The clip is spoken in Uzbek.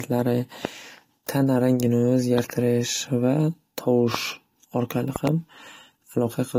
harakatlari, tana rangini o‘zgartirish va tovush orqali ham aloqa